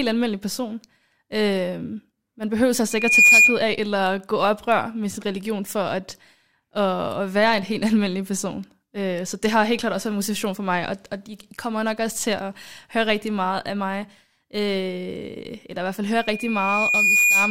almindelig person. Øhm, man behøver sig sikkert ikke at tage tørklædet af eller gå oprør med sin religion for at, at, at være en helt almindelig person. Øh, så det har helt klart også været motivation for mig, og, og de kommer nok også til at høre rigtig meget af mig, øh, eller i hvert fald høre rigtig meget om islam,